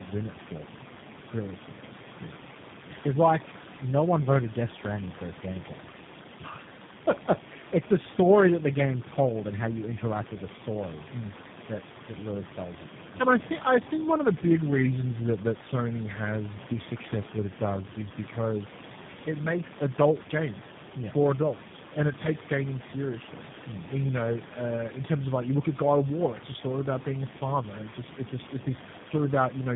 win it for them, realistically. Yeah. Because, like, no one voted Death Stranding for its gameplay. it's the story that the game told and how you interact with the story mm. that that really sells you. And I think I think one of the big reasons that that Sony has the success that it does is because it makes adult games yeah. for adults and it takes gaming seriously mm. and you know uh, in terms of like you look at god of war it's a story about being a father and it's just it's just it's this story about you know